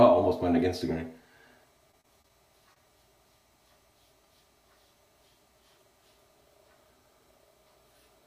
almost went against the grain.